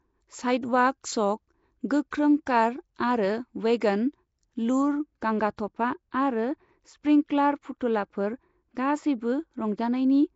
sidewalk chalk, गोख्रों car आरो wagon, लुर, गांगाथफा आरो स्प्रिंकलार फुथुललाफोर गासैबो रंजानायनि